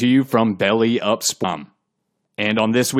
you from bellyupsports.com. And on this